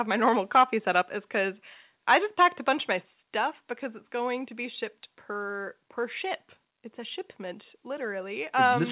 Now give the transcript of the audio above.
my normal coffee setup is because I just packed a bunch of my stuff because it's going to be shipped per per ship. It's a shipment, literally. Um,